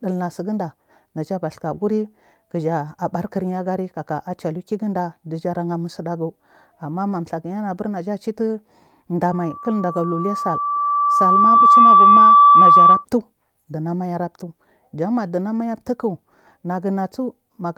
libari kriyi cigari umma mu tageyi aci avuhu kat daga ulu liyu sul sulama butu nogum nagunasu ragu